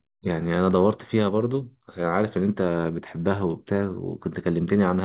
يعني انا دورت فيها برضو عشان عارف ان انت بتحبها وبتاع وكنت كلمتني عنها